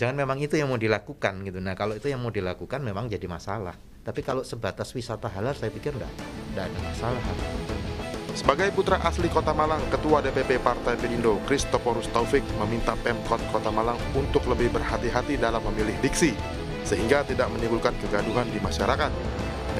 memang itu yang mau dilakukan gitu nah kalau itu yang mau dilakukan memang jadi masalah tapi kalau sebatas wisata halal saya pikir enggak, enggak ada masalah sebagai putra asli Kota Malang, Ketua DPP Partai Perindo Kristoporus Taufik meminta Pemkot Kota Malang untuk lebih berhati-hati dalam memilih diksi, sehingga tidak menimbulkan kegaduhan di masyarakat.